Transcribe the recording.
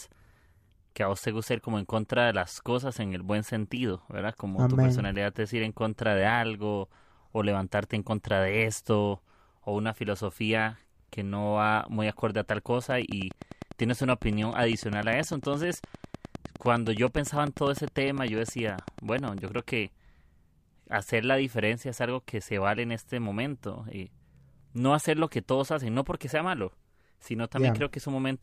que a vos te gusta ir como en contra de las cosas en el buen sentido, ¿verdad? Como tu personalidad es ir en contra de algo, o levantarte en contra de esto o una filosofía que no va muy acorde a tal cosa y tienes una opinión adicional a eso. Entonces, cuando yo pensaba en todo ese tema, yo decía, bueno, yo creo que hacer la diferencia es algo que se vale en este momento. Y no hacer lo que todos hacen, no porque sea malo, sino también creo que es un momento